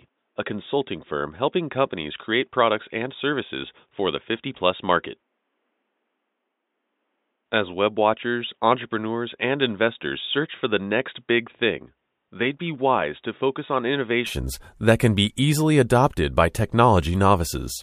a consulting firm helping companies create products and services for the 50 plus market. As web watchers, entrepreneurs, and investors search for the next big thing, they'd be wise to focus on innovations that can be easily adopted by technology novices.